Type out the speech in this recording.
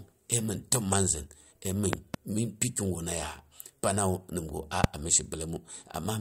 əi mɨn təma manzin, əi min min pi kigunaya panawa, nimga a ami shi bilomu, amma